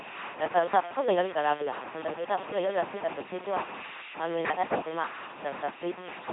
darta luka figilir dar abil a modar lika pigilir dar tsuwa mami na kadur tuma kagipialadar yimi kaga vi aladar sur sumir dar kadar sumai mada koda dhi uhin tsan tsan ni mi adiyaka dar wai darta luba figilar dar abila madar luba madar si tsuwa i mami na nakada kuma darta si kada